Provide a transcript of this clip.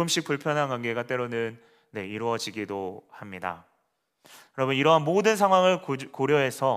조금씩 불편한 관계가 때로는 네, 이루어지기도 합니다. 여러분 이러한 모든 상황을 고려해서